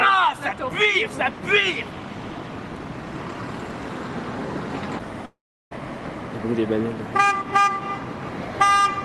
bruit des bagnoles. Ah